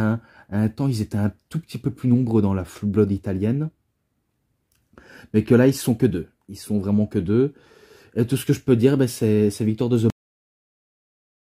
qu'à un, temps, ils étaient un tout petit peu plus nombreux dans la full blood italienne. Mais que là, ils sont que deux. Ils sont vraiment que deux. Et tout ce que je peux dire, ben, c'est victoire de The